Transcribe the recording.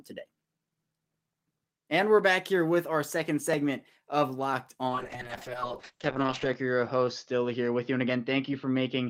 today. And we're back here with our second segment of Locked On NFL. Kevin Oestreicher, your host, still here with you. And again, thank you for making